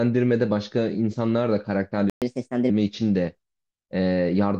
seslendirmede başka insanlar da karakterleri seslendirme için de e, yardım